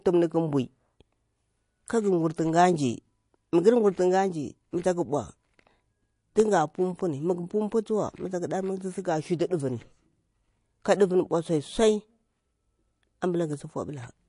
kam mdu gurtu ghaji mah ghar gurtu ghaji mu tsak ɓau tunga pu puni mu tsak da satu ga shutu ni ka ɗavuni ɓau sosai abula gha fauɓula